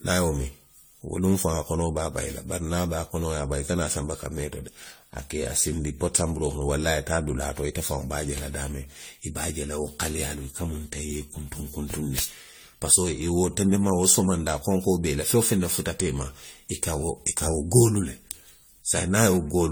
niŋ a ye wo miŋ. wo luŋo faŋo, a kono be a bayi la le, bari niŋ a be a kono ye a bayi, kana sanba kabinee to de. a ke, a siindi poti sanburoo kono, walla i ye taa dulaa to, ite faŋo be a je la daamiŋ, i be a je la wo kaliyaalu, a ka munta i ye kuntuŋ kuntuŋ ne, parisiko wo tenbe maa, wo somondaa konkoo be i la, feŋ woo feŋ ne futata i ma, i ka wo goolu le. Saayiŋ niŋ a ye wo goolu,